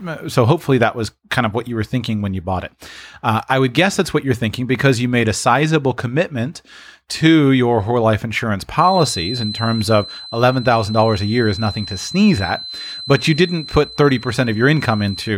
Uh, so hopefully that was kind of what you were thinking when you bought it. Uh, I would guess that's what you're thinking because you made a sizable commitment to your whole life insurance policies in terms of $11,000 a year is nothing to sneeze at, but you didn't put 30% of your income into